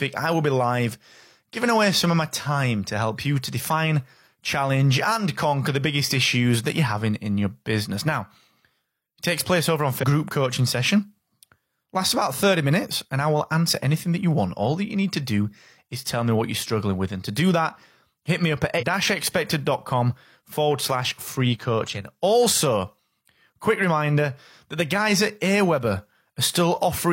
I will be live giving away some of my time to help you to define, challenge, and conquer the biggest issues that you're having in your business. Now, it takes place over on group coaching session. Lasts about 30 minutes, and I will answer anything that you want. All that you need to do is tell me what you're struggling with. And to do that, hit me up at excellence-expected.com forward slash free coaching. Also, quick reminder that the guys at Aweber are still offering